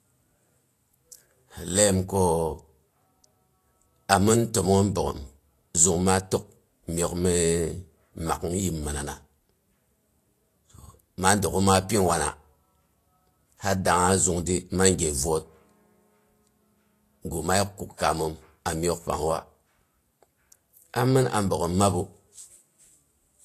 hi ləiəm ko mɨn təmongngom bogghom zung ma tək miok mi mak'ung yim manana? Ma dək'u maa pin wana? Hal dangnga zungdi man gye vwoot gu ma kuk kaamum a miok pangnguwa? A mɨn a bogghom mabu,